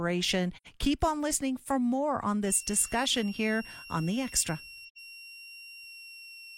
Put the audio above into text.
Corporation. Keep on listening for more on this discussion here on The Extra.